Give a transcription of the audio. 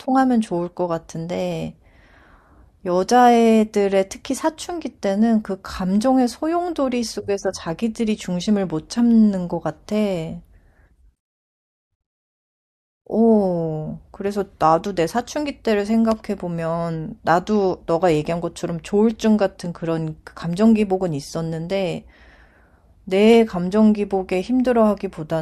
통하면 좋을 것 같은데, 여자애들의 특히 사춘기 때는 그 감정의 소용돌이 속에서 자기들이 중심을 못 잡는 것 같아. 오, 그래서 나도 내 사춘기 때를 생각해보면, 나도 너가 얘기한 것처럼 조울증 같은 그런 그 감정 기복은 있었는데, 내 감정 기복에 힘들어하기보다는